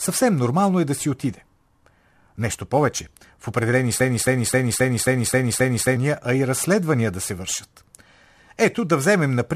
съвсем нормално е да си отиде. Нещо повече – в определени отстранявания, а и разследвания да се вършат. Ето да вземем,